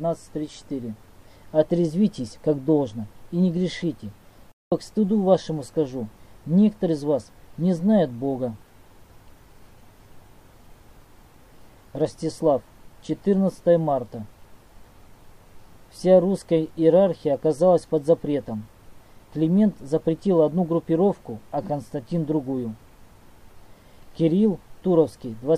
15.34 Отрезвитесь, как должно, и не грешите, к стыду вашему скажу, некоторые из вас не знают Бога. Ростислав, 14 марта Вся русская иерархия оказалась под запретом. Климент запретил одну группировку, а Константин другую. Кирилл Туровский